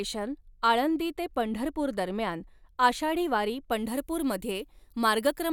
federation Alandi ते पंढपूर दरम्यान आषाढी वारी पंढरपूर मध्ये मार्गक्रमण